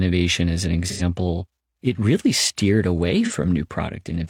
innovation as an example it really steered away from new product